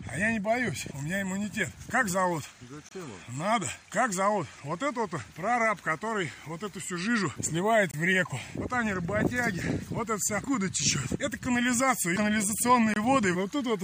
А я не боюсь, у меня иммунитет. Как зовут? Зачем он? Надо. Как зовут? Вот это вот прораб, который вот эту всю жижу сливает в реку. Вот они работяги, вот это все откуда течет. Это канализация, канализационные воды. Вот тут вот